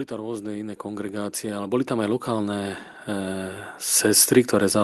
tam rôzne iné kongregácie, ale boli tam aj lokálne e, sestry, ktoré